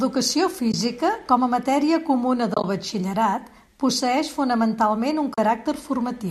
L'Educació Física, com a matèria comuna del Batxillerat, posseïx fonamentalment un caràcter formatiu.